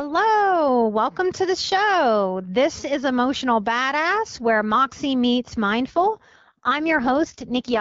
Hello, welcome to the show. This is Emotional Badass, where Moxie meets Mindful. I'm your host, Nikki